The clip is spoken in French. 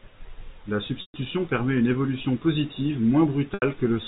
La substitution permet une évolution positive moins brutale que le